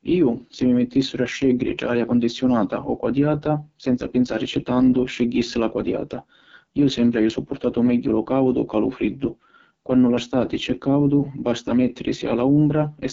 Iu si mi mittissiru a scegghiri tra aria condizionata o quadiatura, senza pinsarici tantu scigghissi la quadiatura. Iu sempri haiu suppurtatu megghiu lu caudu ca lu friddu. Quannu la stati c’è caudu, basta mettirisi a la umbra e